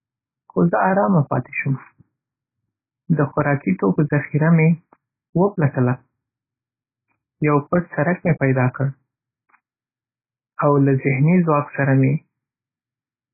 خو زه ارامه پاتې شوم، د خوراکي توکو ذخیره مې وپلټله، یو پټ سرک مې پیدا کړ، او له ذهني ځواک سره مې